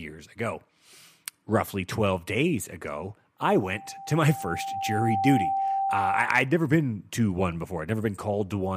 years ago. Roughly 12 days ago, I went to my first jury duty. Uh, I, would never been to one before. I'd never been called to one,